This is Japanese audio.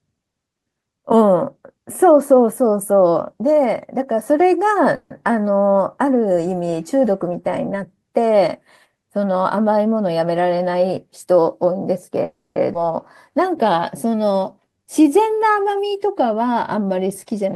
うん。そうそうそうそう。で、だからそれが、あの、ある意味中毒みたいになって、その甘いものをやめられない人多いんですけれども、なんか、その、自然な甘みとかはあんまり好きじゃな